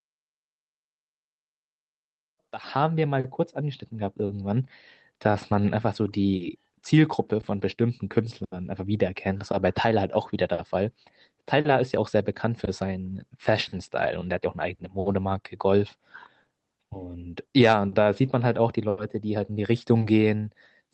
Und es ist auch interessant zu sehen, wie, ich glaube, da haben wir mal kurz angeschnitten gehabt irgendwann, dass man einfach so die Zielgruppe von bestimmten Künstlern einfach wiedererkennt. Das war bei Tyler halt auch wieder der Fall. Tyler ist ja auch sehr bekannt für seinen Fashion-Style und er hat ja auch eine eigene Modemarke, Golf. Und ja, und da sieht man halt auch die Leute, die halt in die Richtung gehen,